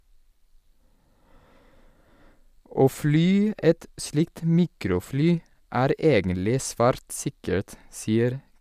- Å fly et slikt mikrofly er egentlig svært sikkert , sier